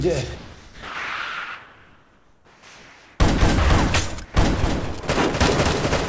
dead.